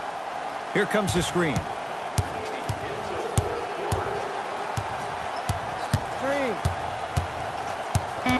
Here comes the screen. Three.